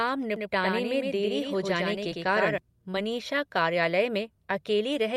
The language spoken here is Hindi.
काम निपटाने में देरी हो जाने के कारण, मनीषा कार्यालय में, अकेली रह